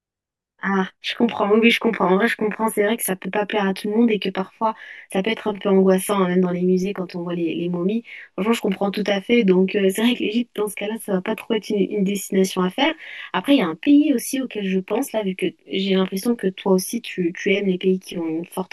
Ah, je comprends. Oui, oui, je comprends. En vrai, je comprends. C'est vrai que ça peut pas plaire à tout le monde et que parfois, ça peut être un peu angoissant, hein, même dans les musées, quand on voit les, les momies. Franchement, je comprends tout à fait. Donc, euh, c'est vrai que l'Égypte, dans ce cas-là, ça va pas trop être une, une destination à faire. Après, il y a un pays aussi auquel je pense, là, vu que j'ai l'impression que toi aussi, tu, tu aimes les pays qui ont une forte